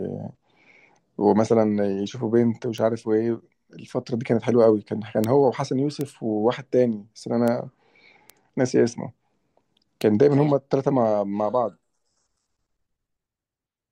ومثلا يشوفوا بنت ومش عارف وايه الفترة دي كانت حلوة قوي كان كان هو وحسن يوسف وواحد تاني بس انا ناسي اسمه كان دايما هما التلاتة مع مع بعض